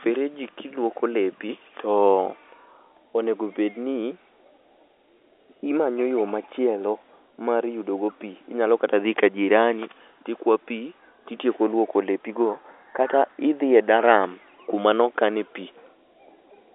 fereji kiluoko lepi to onego obed ni imanyo yo machielo mar yudo go pi. Inyalo kata dhi ka jirani tikwa pi ti tieko lwoko lepi go kata idhi e daram kuma no kane pi